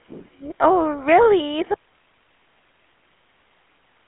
oh really so